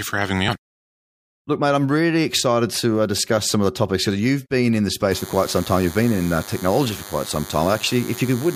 you for having me on. Look, mate, I'm really excited to uh, discuss some of the topics because you've been in the space for quite some time. You've been in uh, technology for quite some time. Actually, if you could, wouldn't